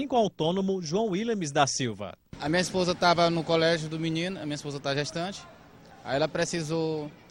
com o autônomo João Williams da Silva. A minha esposa estava no colégio do menino, a minha esposa está gestante. Aí ela precisou